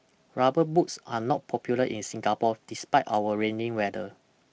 rubber boots are not popular in Singapore despite our rainy weather